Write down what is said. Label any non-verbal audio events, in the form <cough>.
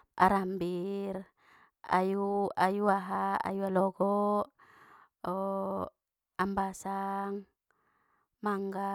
arambir ayu ayu aha ayu alogo <hesitation> ambasang mangga